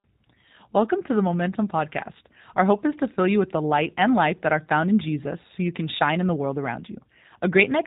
Welcome to the Momentum Podcast. Our hope is to fill you with the light and life that are found in Jesus so you can shine in the world around you. A great next